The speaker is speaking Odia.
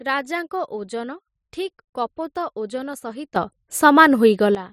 ରାଜାଙ୍କ ଓଜନ ଠିକ୍ କପୋତ ଓଜନ ସହିତ ସମାନ୍ ହୋଇଗଲା ।